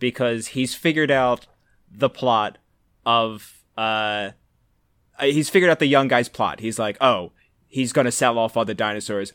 because he's figured out the plot of uh he's figured out the young guy's plot. He's like, oh, he's going to sell off all the dinosaurs.